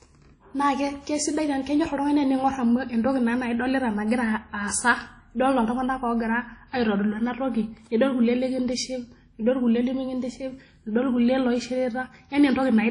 naa kisidai, kenyor oltung'ani tening'or amuu entikii na naa idolita nagira aasa. Idolita iltung'ana logira aitodolu ena toki, nidol kulie likintiship, nidol irkulie lemikintiship, idol irkulie loishirita, yaani entokii naa